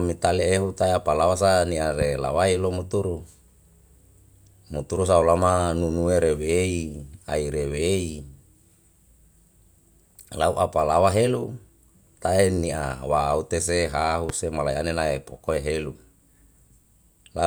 mitale eu ta palawa sa nia re lawae lo muturu muturu sau lama nunuere wei aire wei lau apalawa helu tae nia wa'au tese hahu se malayane nae pokoehelu